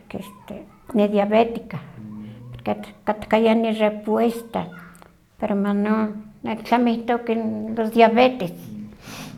porque este nidiabética, porque katkaya nirepuesta, pero manon nechtlamihtok los diabetes,